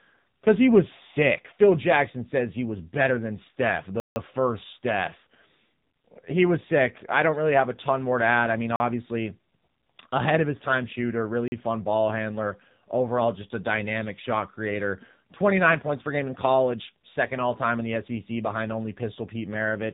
Because he was sick. Phil Jackson says he was better than Steph, the first Steph. He was sick. I don't really have a ton more to add. I mean, obviously, ahead of his time shooter, really fun ball handler, overall just a dynamic shot creator. 29 points per game in college, second all time in the SEC behind only Pistol Pete Maravich.